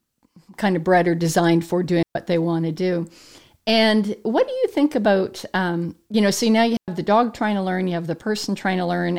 kind of bred or designed for doing what they want to do. And what do you think about, um, you know, so now you have the dog trying to learn, you have the person trying to learn,